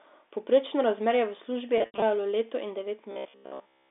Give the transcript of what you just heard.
Povprečno razmerje v službi je trajalo leto in devet mesecev.